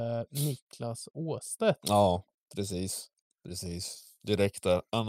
Niklas Åstedt. Ja, precis. Precis. Direkt där. Han